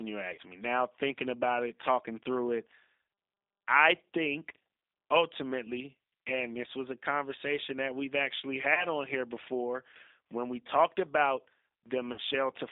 you asked me. Now thinking about it, talking through it, I think ultimately and this was a conversation that we've actually had on here before when we talked about the Michelle